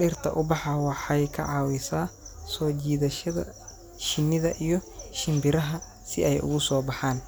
Dhirta ubaxa waxay ka caawisaa soo jiidashada shinnida iyo shimbiraha si ay ugu soo baxaan.